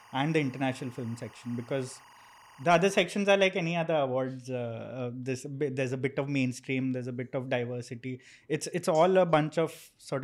and the international film section, because the other sections are like any other awards. Uh, uh, there's a bit, there's a bit of mainstream, there's a bit of diversity. It's it's all a bunch of sort